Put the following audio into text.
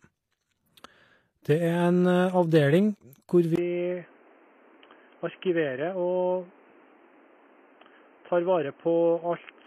Det er en avdeling hvor vi arkiverer og tar vare på alt